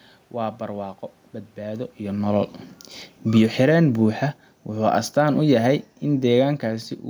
waa barwaaqo, badbaado iyo nolol. Biyo xireen buuxa wuxuu astaan u yahay in deegaankaas